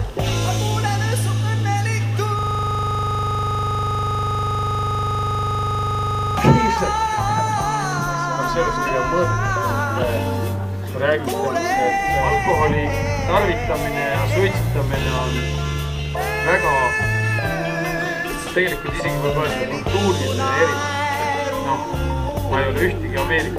aktiivsed. sellest ei ole mõtet, räägitakse, et alkoholi tarvitamine ja suitsetamine on väga tegelikult isegi võib öelda kultuuriline erinevus. noh, ma ei ole ühtegi Ameerika